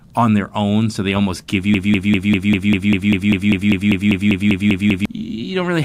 on their own. So they almost give you You don't really